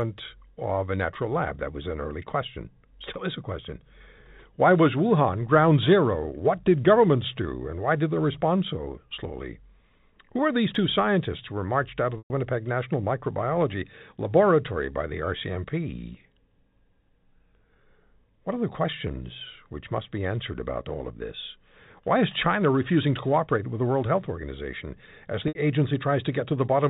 of a natural lab? That was an early question. Still is a question. Why was Wuhan ground zero? What did governments do? And why did they respond so slowly? Who are these two scientists who were marched out of Winnipeg National Microbiology Laboratory by the RCMP? What are the questions which must be answered about all of this? Why is China refusing to cooperate with the World Health Organization as the agency tries to get to the bottom